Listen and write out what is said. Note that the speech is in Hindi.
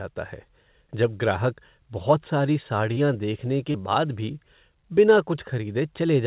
जाता है जब ग्राहक बहुत सारी साड़ियाँ देखने के बाद भी बिना कुछ खरीदे चले